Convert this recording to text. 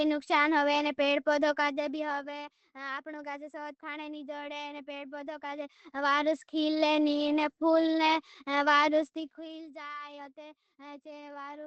नुक्षान होवे। ने पेड़ पधो काजे भी होवे। आपनुं गार सोहत खाने नी जोडे। ने पेड़ पधो काजे, वारुस खील ले नी। ने फूल ने वारुस ती खुईल जाए। यो त ने जे वारु